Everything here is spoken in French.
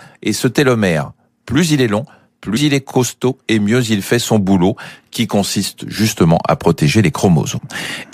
et ce télomère, plus il est long, plus il est costaud et mieux il fait son boulot, qui consiste justement à protéger les chromosomes.